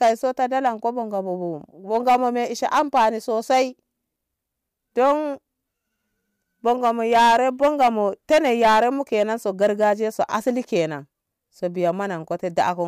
kai son ta dalanko bo Ngamo bo Ngamo me eshi amfani sosai don bo Ngamo yare bo Ngamo bo Ngamo tene yarnmu ke nan to gargajiya to asli ke nan suddiya monanko te de'a kon